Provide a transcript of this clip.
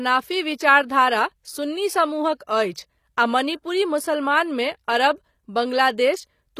Hanafi विचारधारा सुन्नी समूहक अछि आ मणिपुरी मुसलमानमे अरब, बांग्लादेश,